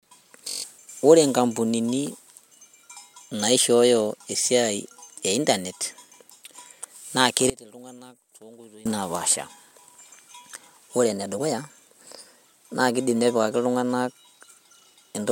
Ore inkampunini naishooyo esiai e internet naa keret iltung'anak tonkoitoi napaasha ore enedukuya naa kidim nepikaki iltung'anak entoki